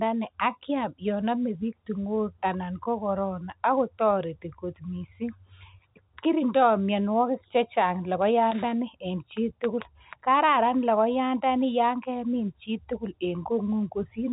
ak kiam yon amee book ting'oek, anan ko Corona. Akotoretii kot missing, kirindo Mionwogik chechang logoyandani en chitugul. kararan logoyaandani, yon kemin chitugul en kongung kosiir